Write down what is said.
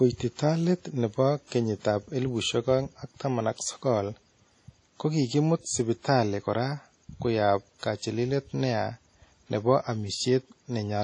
Koititaa leet nebo kenyiitab 2019, kokikimuut sipitalii koraa koyaab kachililet neyaa neboo amisyeet